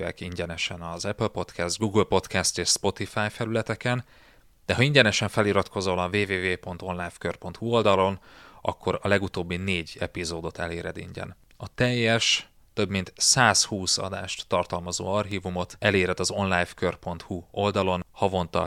ingyenesen az Apple Podcast, Google Podcast és Spotify felületeken, de ha ingyenesen feliratkozol a www.onlifekör.hu oldalon, akkor a legutóbbi négy epizódot eléred ingyen. A teljes, több mint 120 adást tartalmazó archívumot eléred az onlifekör.hu oldalon havonta